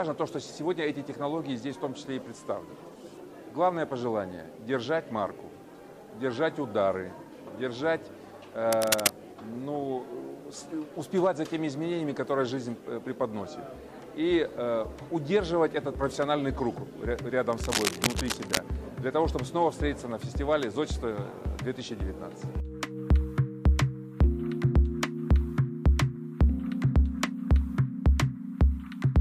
важно, то, что сегодня эти технологии здесь в том числе и представлены. Главное пожелание – держать марку, держать удары, держать, э, ну, успевать за теми изменениями, которые жизнь э, преподносит. И э, удерживать этот профессиональный круг рядом с собой, внутри себя, для того, чтобы снова встретиться на фестивале «Зодчество 2019».